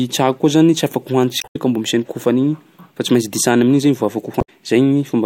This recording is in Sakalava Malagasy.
tsako koa zany tsy afaky hohanintsika ka mbo misy ankofany igny fa tsy maintsy disany amin'iny zay vao afaky Zay gny fomba